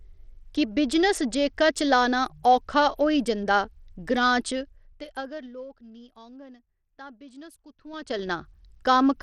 कि बिजनेस जेह्का चलाना औक्खा होई जंदा ग्रांऽ च ते अगर लोक निं ओङन तां बिजनेस कुत्थुआं चलना कम्म